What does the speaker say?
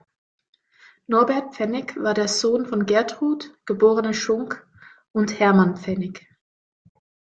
Norbert Pfennig war der Sohn von Gertrud, geborene Schunk, und Hermann Pfennig.